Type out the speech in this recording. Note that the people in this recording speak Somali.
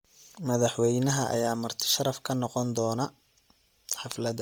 Madaxweynaha ayaa marti sharaf ka noqon doona xaflada.